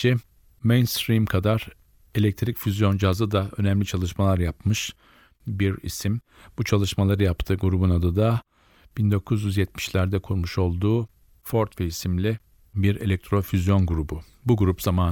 Mainstream kadar elektrik füzyon cazda da önemli çalışmalar yapmış bir isim. Bu çalışmaları yaptığı grubun adı da 1970'lerde kurmuş olduğu Fortway isimli bir elektrofüzyon grubu. Bu grup